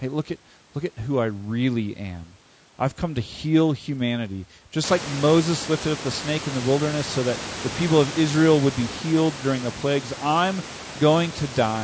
Hey, look at look at who I really am. I've come to heal humanity. Just like Moses lifted up the snake in the wilderness so that the people of Israel would be healed during the plagues, I'm going to die